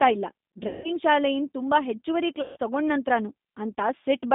ಇಲ್ಲ ಡ್ರೈವಿಂಗ್ ಶಾಲೆಯಿಂದ್ ತುಂಬಾ ಹೆಚ್ಚುವರಿ ತಗೊಂಡ್ ನಂತ್ರನೂ ಅಂತ ಸಿಟ್